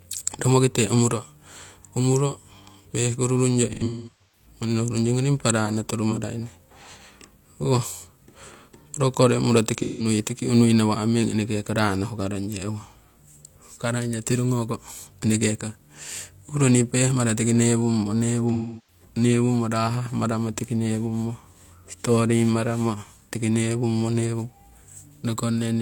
romokite umuro umuro peh kurungyo imiro nohu rungye ngoni impa rano turu maraine block kori umuro tiki unui tiki unui nawa' meng eneke ko rano huka rongye owo. Huka rongyo tirugoko eneke ko uhuro nii pehmaro tiki newummo, newummo rah maramo tiki newummo story maramo tiki newummo newummo nokonne nii